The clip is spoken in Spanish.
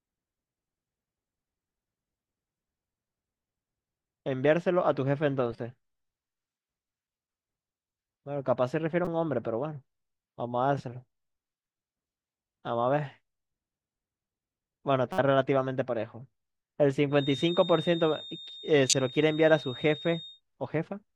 Enviárselo a tu jefe entonces. Bueno, capaz se refiere a un hombre, pero bueno, vamos a dárselo. Vamos a ver. Bueno, está relativamente parejo. El 55% eh, se lo quiere enviar a su jefe o jefa,